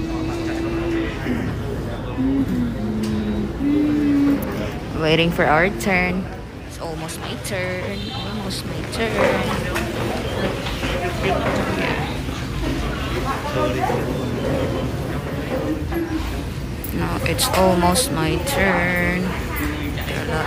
waiting for our turn. It's almost my turn. Almost my turn. No, it's almost my turn. There are a lot